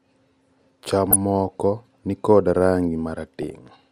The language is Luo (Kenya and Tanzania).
aramanth moko ( magin cham) nig kod range marateng